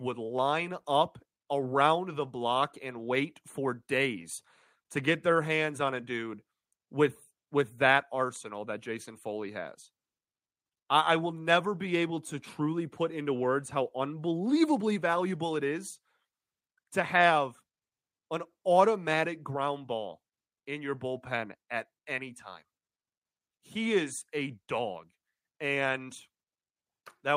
would line up around the block and wait for days to get their hands on a dude with with that arsenal that Jason Foley has. I, I will never be able to truly put into words how unbelievably valuable it is to have an automatic ground ball in your bullpen at any time. He is a dog. And that